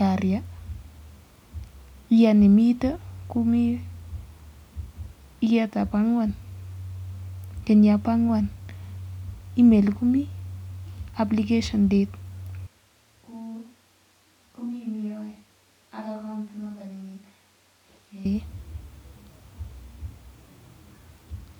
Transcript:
ak bunu Kenya ak somani